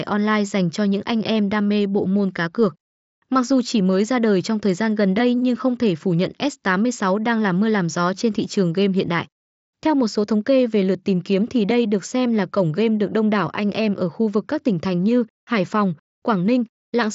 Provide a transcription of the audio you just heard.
online dành cho những anh em đam mê bộ môn cá cược. Mặc dù chỉ mới ra đời trong thời gian gần đây nhưng không thể phủ nhận S86 đang làm mưa làm gió trên thị trường game hiện đại. Theo một số thống kê về lượt tìm kiếm thì đây được xem là cổng game được đông đảo anh em ở khu vực các tỉnh thành như Hải Phòng, Quảng Ninh, Lạng